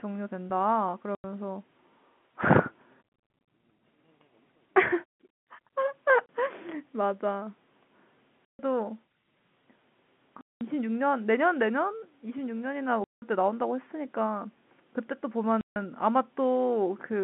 종료된다. 그러면서. 맞아. 그래도 26년, 내년, 내년? 26년이나 뭐 때 나온다고 했으니까. 그때 또 보면은 아마 또 그